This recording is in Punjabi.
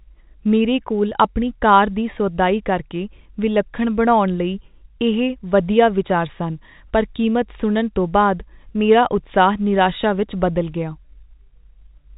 ਮੇਰੇ ਕੋਲ ਆਪਣੀ ਕਾਰ ਦੀ ਸੋਧਾਈ ਕਰਕੇ ਵਿਲੱਖਣ ਬਣਾਉਣ ਲਈ ਇਹ ਵਧੀਆ ਵਿਚਾਰ ਸਨ, ਪਰ ਕੀਮਤ ਸੁਣਨ ਤੋਂ ਬਾਅਦ, ਮੇਰਾ ਉਤਸ਼ਾਹ ਨਿਰਾਸ਼ਾ ਵਿੱਚ ਬਦਲ ਗਿਆ..